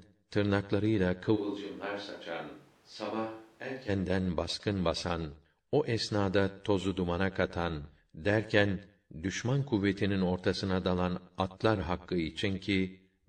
tırnaklarıyla kıvılcımlar saçan, sabah erkenden baskın basan, o esnada tozu dumana katan, derken düşman kuvvetinin ortasına dalan atlar hakkı için ki,